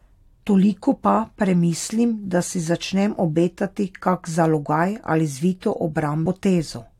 Toliko pa premislim, da si začnem obetati kak zalogaj ali zvito obrambno potezo.